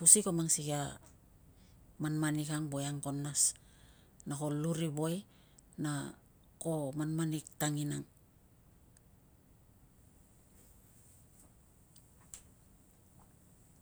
pusi ko mang sikei a manmanik ang voiang ko nas na ko lu ri voi na ko manmanik tanginang